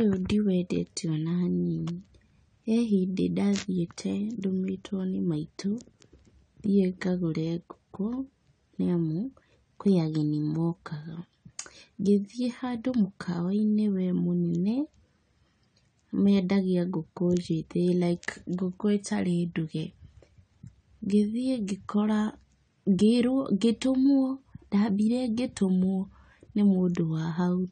ũyũ ndiwendete ona hanini. He hĩndĩ ndathiĩte ndũmĩtwo nĩ maitũ, thiĩ ngagũre ngũkũ nĩamu kwĩ ageni mokaga, ngĩthiĩ handũ mũkawa-inĩ wee mũnene, mendagia ngũkũ njĩthĩ like ngũkũ itarĩ nduge. Ngĩthiĩ ngĩkora, ngĩĩrwo ngĩtũmwo, ndathire ngĩtũmwo nĩ mũndũ wa hau